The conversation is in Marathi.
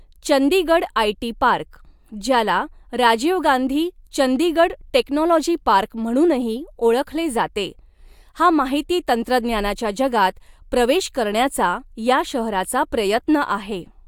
चंदीगड आयटी पार्क, ज्याला राजीव गांधी चंदिगड टेक्नॉलॉजी पार्क म्हणूनही ओळखले जाते हा माहिती तंत्रज्ञानाच्या जगात प्रवेश करण्याचा या शहराचा प्रयत्न आहे.